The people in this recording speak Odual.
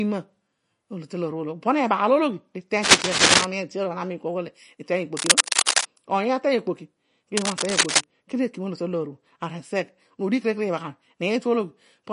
ōolo, ebaal ologhi liteiy tade bho ōolo mobo bho ana miin kua bhiteiy ikpoki ō. Ana weiy okpoki kedio etulan ōolo taloor ō, arazegh no digh kere kere iibaghami, niitua ōloghi,